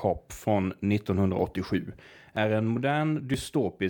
från 1987 är en modern dystopisk